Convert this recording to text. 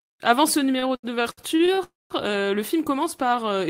Avant ce numéro d'ouverture, euh, le film commence par, euh, et